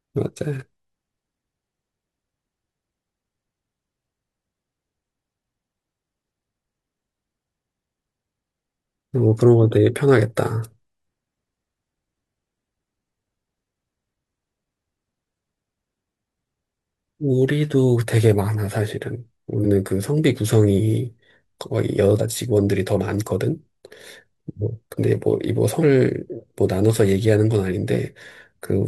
맞아. 뭐 그런 거 되게 편하겠다. 우리도 되게 많아, 사실은. 우리는 그 성비 구성이 거의 여자 직원들이 더 많거든. 뭐, 근데 뭐, 이 뭐 성별을 뭐 나눠서 얘기하는 건 아닌데, 그 우리